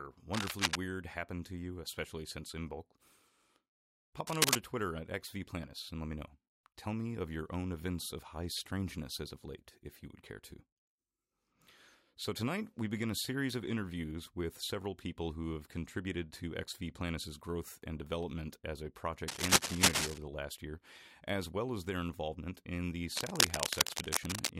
wonderfully weird happen to you, especially since Imbolc? Pop on over to Twitter at xvplanis and let me know. Tell me of your own events of high strangeness as of late, if you would care to. So tonight we begin a series of interviews with several people who have contributed to XV Planis's growth and development as a project and a community over the last year, as well as their involvement in the Sallie House expedition in